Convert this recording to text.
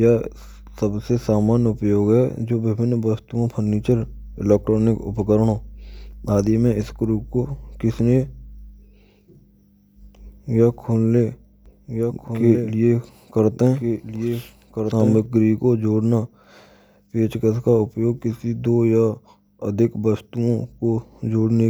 yhah sbse saman upyog hai. Jo vibhinn vaastuon pharneechar, electronic upakarano aadee mein screw ko kisane hai. Yah kholne ke liye krte hay. Samagree ko jodana. Pechkas ka upaayog kisee do ya do ko jodane